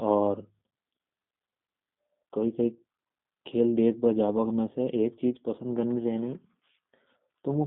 अर कई कई खेल देखबा जाबा मे से कोई एक को चुनाव करनी पड़े तो मुं